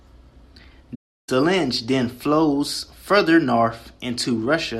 Selenge then flows further north into Russia